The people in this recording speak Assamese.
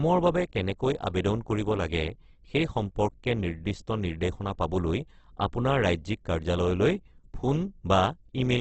বাবে কেনেকৈ আবেদন কৰিব লাগে সেই সম্পৰ্কে নিৰ্দিষ্ট নিৰ্দেশনা পাবলৈ আপোনাৰ ৰাজ্যিক কাৰ্যালয়লৈ ফোন বা ইমেইল